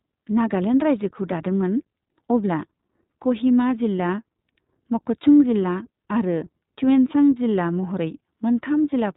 नागालेन्ड रायजोखौ दादोंमोन, अब्ला क'हिमा जिल्ला, मककचुं जिल्ला आरो त्युएनसां जिल्ला महरै मोन्थाम जिल्लाफोराव